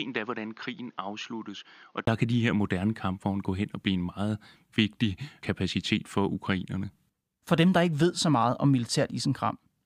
endda, hvordan krigen afsluttes. Og der kan de her moderne kampvogne gå hen og blive en meget vigtig kapacitet for ukrainerne. For dem, der ikke ved så meget om militært isenkram,